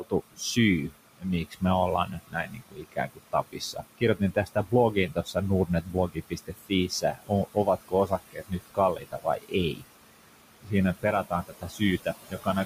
syy, miksi me ollaan nyt näin niin kuin ikään kuin tapissa. Kirjoitin tästä blogiin tuossa nordnetblogi.fi, ovatko osakkeet nyt kalliita vai ei. Siinä perataan tätä syytä, joka on aika